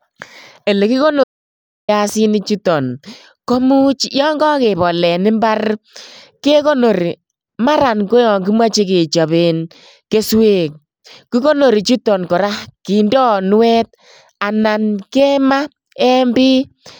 Ele kikonortoi biasinichuton ko much yo kakebol en imbar, kekonori maran ko yo kimoche kechoben keswek, kikonori chuton kora kindoi nuet anan kema en biy